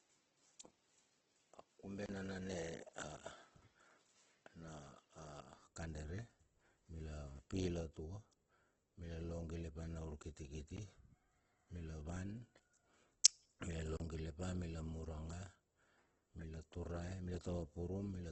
akube na nane a na a kandere, mila pil a tua mila logile pa na urikiti mila van mila lo gile pa mi mur a nga mila turae mila tatapurum mila